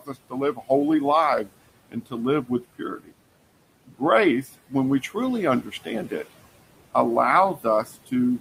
us to live holy lives and to live with purity. Grace, when we truly understand it, allows us to,